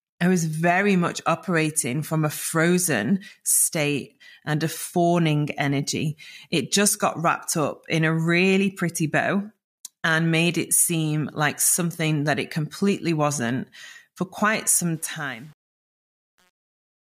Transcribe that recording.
I was very much operating from a frozen state and a fawning energy. It just got wrapped up in a really pretty bow and made it seem like something that it completely wasn't for quite some time. I would